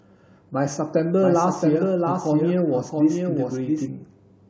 by September last year her cornea was disintegrating